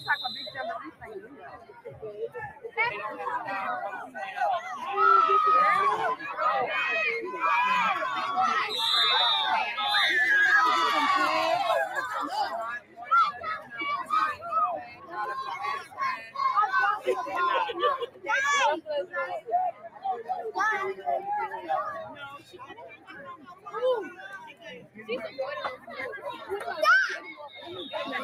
this like a big jump, but this ain't real. No, she,